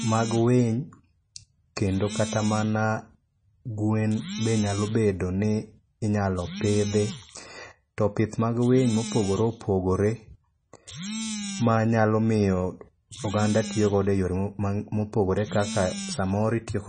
mag winy kendo kata mana gwen be nyalo bedo ni inyalo pidhi. To pith mag winy mopogore opogore, manyalo miyo oganda tiyo godo e yore mopogore opogore kaka samoro itiyo